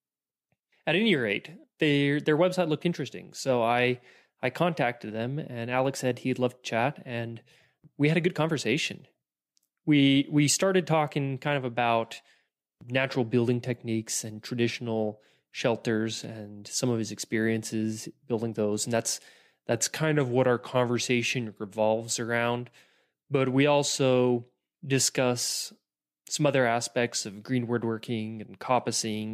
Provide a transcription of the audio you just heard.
at any rate, their their website looked interesting, so I I contacted them, and Alex said he'd love to chat, and we had a good conversation. We we started talking kind of about natural building techniques and traditional shelters and some of his experiences building those, and that's that's kind of what our conversation revolves around. But we also discuss some other aspects of green woodworking and coppicing